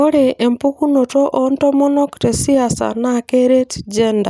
Ore empukunoto oontomonok tesiasa naa keeret gender.